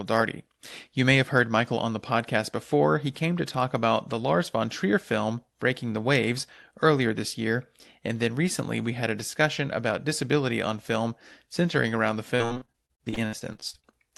Darty. You may have heard Michael on the podcast before. He came to talk about the Lars von Trier film Breaking the Waves earlier this year, and then recently we had a discussion about disability on film centering around the film the Innocents.